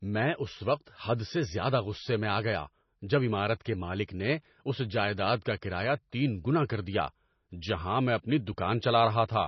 میں اس وقت حد سے زیادہ غصے میں آ گیا جب عمارت کے مالک نے اس جائیداد کا کرایہ تین گنا کر دیا جہاں میں اپنی دکان چلا رہا تھا۔